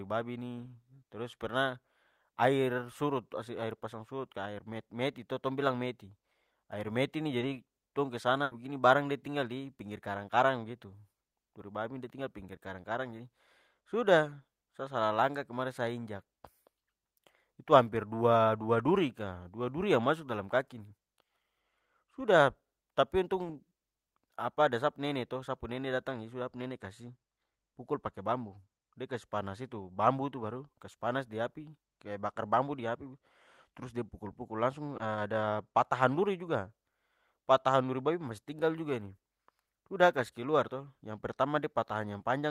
babi ni. Trus pernah air surut masih air pasang surut ka air meti meti- to, tong bilang meti air meti- nih jadi tong kesana begini barang de tinggal di pinggir karang-karang begitu. Duri babi de tinggal di pinggir karang-karang jadi sudah sa salah langkah kemari sa injak. Itu hamper dua dua duri ka dua duri- yang masuk dalam kaki nih. Sudah, tapi untung apa ada sa pu nene to sa pu nene datang jadi sa pu nene kasih pukul pake bambu. De kasih panas bambu itu baru, kasih panas di api kaya bakar bambu di api trus de pukul-pukul langsung ada patahan duri juga, patahan duri babi masih tinggal juga ini. Sudah, sa kasih keluar to! Yang pertama de patahan yang panjang